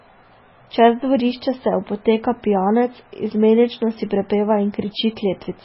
Čez dvorišče se opoteka pijanec, izmenično si prepeva in kriči kletvice.